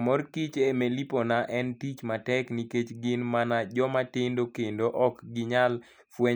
mor kich e Melipona en tich matek nikech gin mana joma tindo kendo ok ginyal fwenyo